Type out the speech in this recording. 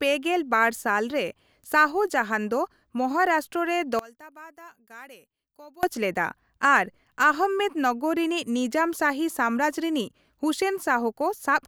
ᱯᱮᱜᱮᱞ ᱵᱟᱨ ᱥᱟᱞ ᱨᱮ, ᱥᱟᱦᱡᱟᱦᱟᱱ ᱫᱚ ᱢᱚᱦᱟᱨᱟᱥᱴᱨᱚ ᱨᱮ ᱫᱚᱞᱛᱟᱵᱟᱫ ᱟᱜ ᱜᱟᱲ ᱮ ᱠᱚᱵᱚᱡ ᱞᱮᱫᱟ ᱟᱨ ᱟᱦᱚᱢᱢᱮᱫᱱᱚᱜᱚᱨ ᱨᱤᱱᱤᱡ ᱱᱤᱡᱟᱢ ᱥᱟᱦᱤ ᱥᱟᱢᱨᱟᱡᱽ ᱨᱤᱱᱤᱡ ᱦᱩᱥᱮᱱ ᱥᱟᱦ ᱠᱚ ᱥᱟᱵ